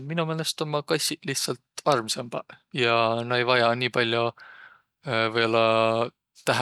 mino meelest ommaq kassiq lihtsält armsambaq. Ja nä ei vajaq nii pall'o või-ollaq